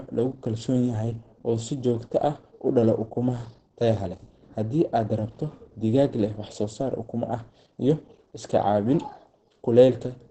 logu kalson yahay oo si jogto ah u dhalo ukumaha tayada leh, hadii ad rabto digaag leh wax soo ukuma ah iyo iska caabin kulelka